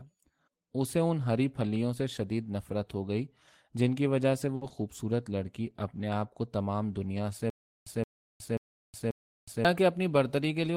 اسے ان ہری پھلیوں سے شدید نفرت ہو گئی جن کی وجہ سے وہ خوبصورت لڑکی اپنے آپ کو تمام دنیا سے حالانکہ اپنی برتری کے لیے